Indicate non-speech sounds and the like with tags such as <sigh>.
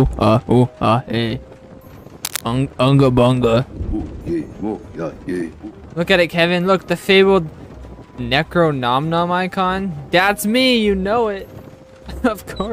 ah uh, ooh ah uh, eh. hey. Un unga bunga. Look at it, Kevin. Look, the fabled Necronomnomicon. That's me. You know it. <laughs> of course,